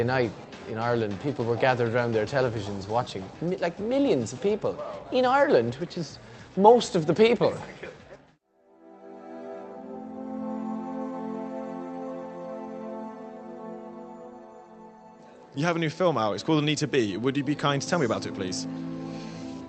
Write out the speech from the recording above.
night in Ireland, people were gathered around their televisions watching, like millions of people in Ireland, which is most of the people. You have a new film out. It's called Anita B. Would you be kind to tell me about it, please?